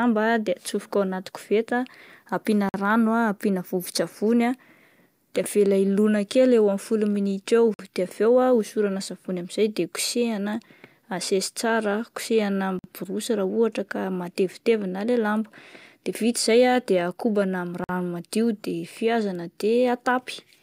lamba de atsofoko ao anaty koveta ampiana rano ah, ampiana vovotsavony ah, de avela ilona kely eo amin'ny folo minitra eo, de avy eo ah hosorana savony amin'izay de kosehina asesy tsara ah, kosehina amin'ny borosy raha ohatra ka matevitevina ilay lamba, de vita izay ah de akobana amin'ny rano madio de fihazana de atapy